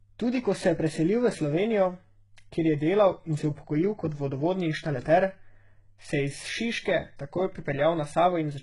Tudi ko se je priselil v Slovenijo, kjer je delal in se upokojil kot vodovodni inštalater, se je iz Šiške takoj pripeljal na Savo in